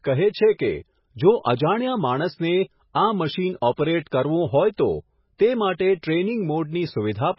કહે છે કે, જો અજાણ્યા માણસને, આ મશીન ઓપરેટ કરવું હોય તો, તે માટે ટ્રેનીંગ મોડની સુવિધા